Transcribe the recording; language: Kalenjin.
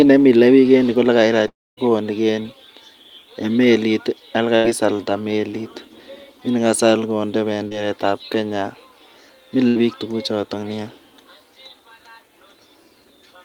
nemile biik eng yu, ko ole kakiratita borowonik eng melit, ole kakisalda melit. Mi ne kasal konde melitab Kenya, milei biichu tuguk choto nia.